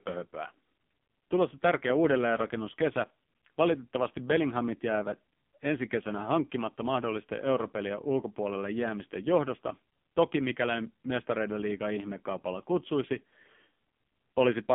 höpöhöpöä. Tulossa tärkeä uudelleenrakennuskesä. Valitettavasti Bellinghamit jäävät ensi kesänä hankkimatta mahdollisten europelien ulkopuolelle jäämisten johdosta. Toki mikäli mestareiden liiga ihmekaupalla kutsuisi, olisi